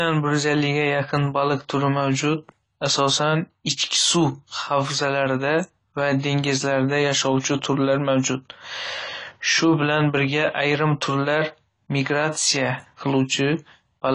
bir yuz ellikga yaqin baliq turi mavjud, asosan ichki suv havzalari va dengizlarda yashovchi turlar mavjud. Shu bilan birga, ayrim turlar migratsiya qiluvchi